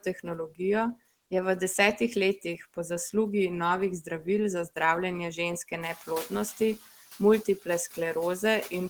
biotehnologijo, je v desetih letih po zaslugi novih zdravil za zdravljenje ženske neplodnosti, multiple skleroze in